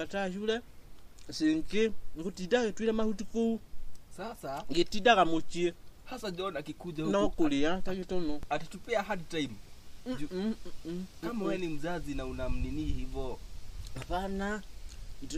shule senke ngutidaga twira mahuti kuu sasa ngitidaga muchie hasa john akikuja huko no kulia tagitono atatupea hard time mm, mm, mm, kama wewe ni mzazi na unamnini hivyo hapana